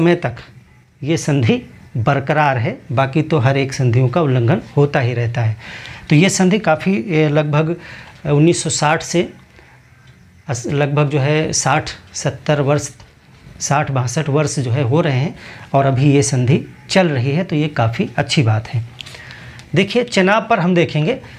तक ये संधि बरकरार है बाकी तो हर एक संधियों का उल्लंघन होता ही रहता है तो ये संधि काफ़ी लगभग 1960 से लगभग जो है 60 70 वर्ष साठ बासठ वर्ष जो है हो रहे हैं और अभी ये संधि चल रही है तो ये काफ़ी अच्छी बात है देखिए चेनाब पर हम देखेंगे